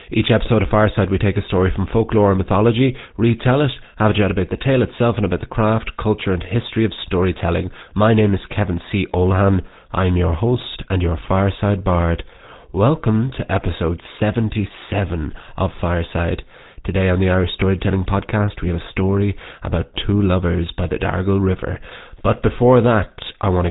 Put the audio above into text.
Each episode of Fireside, we take a story from folklore and mythology, retell it, have a chat about the tale itself, and about the craft, culture, and history of storytelling. My name is Kevin C. Olahan. I'm your host and your Fireside Bard. Welcome to episode 77 of Fireside. Today on the Irish Storytelling Podcast, we have a story about two lovers by the Dargle River. But before that, I want to